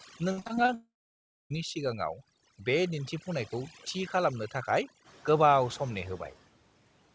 नोंथाङा सिगाङाव बे दिन्थिफुंनायखौ थि खालामनो थाखाय गोबाव सम नेहोबाय।